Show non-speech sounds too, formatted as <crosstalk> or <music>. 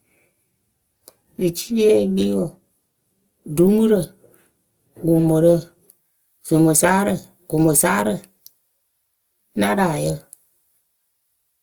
Eciye yɨ kpii wǝǝ ɖumurǝ <hesitation> gʊmʊsaarǝ, naraayǝ